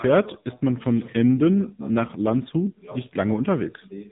fährt, ist man von Emden nach Landshut nicht lange unterwegs